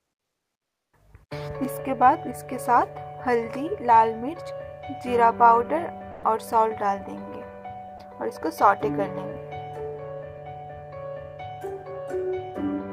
इसके बाद इसके साथ हल्दी लाल मिर्च जीरा पाउडर और सॉल्ट डाल देंगे और इसको सॉटे कर लेंगे